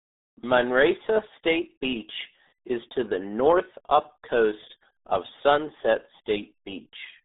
Manresa State Beach is to the north-upcoast of Sunset State Beach.